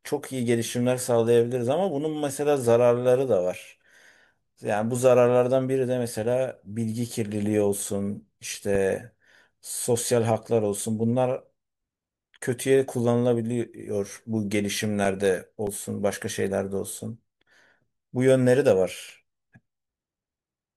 çok iyi gelişimler sağlayabiliriz ama bunun mesela zararları da var. Yani bu zararlardan biri de mesela bilgi kirliliği olsun, işte sosyal haklar olsun. Bunlar kötüye kullanılabiliyor bu gelişimlerde olsun, başka şeylerde olsun. Bu yönleri de var.